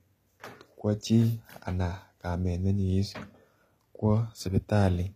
kwo chi anan kamet ne nyigis kwo sipitali